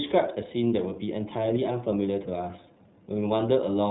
described a scene that will be entirely unfamiliar to us when we wander along